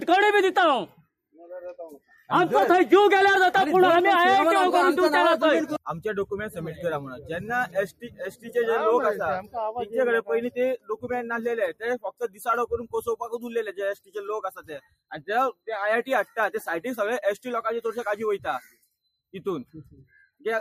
बी दिता हो. आमचो थंय गेल्यार जाता पूण आमी आमचे डॉक्युमेंट सबमिट करा म्हणून जेन्ना एसटी एसटीचे जे लोक असतात त्यांच्याकडे कडेन ते डॉक्युमेंट नासलेले ते फक्त दिसाडो करून कोसोवपाक उरलेले जे एसटीचे लोक असतात ते आनी ते टी हाडटा ते सायटीक सगळे एसटी लोकांचे चडशे काजी वयता इथून जे